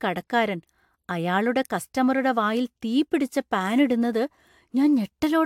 കടക്കാരൻ അയാളുടെ കസ്റ്റമറുടെ വായിൽ തീപിടിച്ച പാൻ ഇടുന്നത് ഞാൻ ഞെട്ടലോടെ